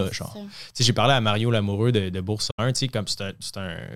a. Genre. Tu sais, j'ai parlé à Mario Lamoureux de, de Bourse 101, tu sais, comme c'est un,